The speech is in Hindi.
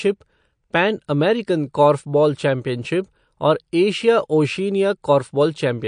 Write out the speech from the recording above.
पैन अमेरिकन कॉर्फ़बॉल चैम्पियनशिप और एशिया ओशिनिया कॉर्फ़बॉल